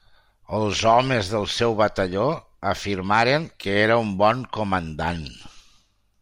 Els homes del seu batalló afirmaren que era un bon comandant.